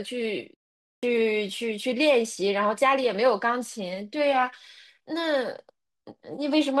去去去去练习，然后家里也没有钢琴，对呀、那你为什么